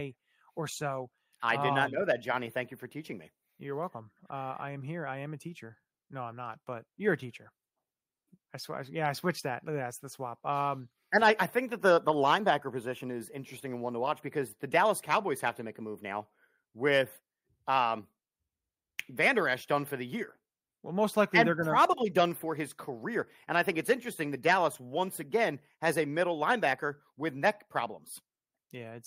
or so. I did um, not know that, Johnny. Thank you for teaching me. You're welcome. Uh, I am here. I am a teacher. No, I'm not, but you're a teacher. I sw- yeah, I switched that. That's the swap. Um, and I, I, think that the the linebacker position is interesting and one to watch because the Dallas Cowboys have to make a move now with um, Vander Esch done for the year. Well, most likely and they're going to probably done for his career. And I think it's interesting that Dallas once again has a middle linebacker with neck problems. Yeah,